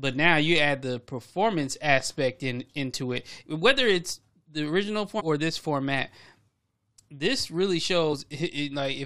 But now you add the performance aspect in into it. Whether it's the original format or this format, this really shows it, it, like if,